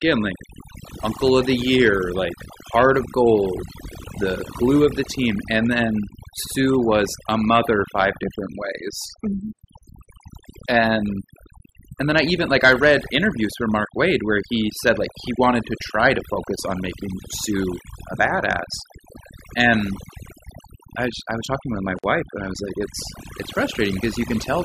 again like uncle of the year, like heart of gold, the glue of the team, and then Sue was a mother five different ways. Mm-hmm. And and then I even like I read interviews from Mark Waid where he said like he wanted to try to focus on making Sue a badass. And I was I was talking with my wife and I was like, it's it's frustrating because you can tell